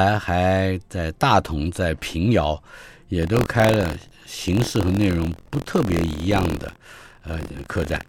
来还在大同、在平遥，也都开了形式和内容不特别一样的呃客栈。